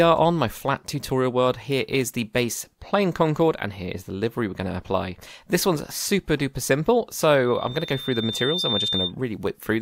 are on my flat tutorial world. Here is the base plane Concorde and here is the livery we're going to apply. This one's super duper simple, so I'm going to go through the materials and we're just going to really whip through